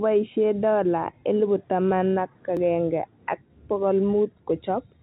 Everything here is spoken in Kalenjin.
akoboishe dola 11500 kochob